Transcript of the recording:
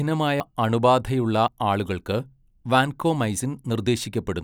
കഠിനമായ അണുബാധയുള്ള ആളുകൾക്ക്, വാൻകോമൈസിൻ നിർദ്ദേശിക്കപ്പെടുന്നു.